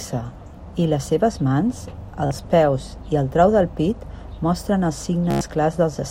xa, i les seves mans, els peus i el trau del pit mostren els signes clars dels